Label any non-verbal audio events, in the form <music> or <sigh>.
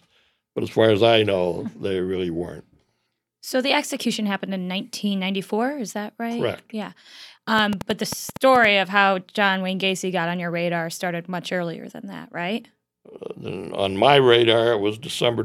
But as far as I know, <laughs> they really weren't. So the execution happened in 1994, is that right? Correct. Yeah. Um, but the story of how John Wayne Gacy got on your radar started much earlier than that, right? Uh, on my radar, it was December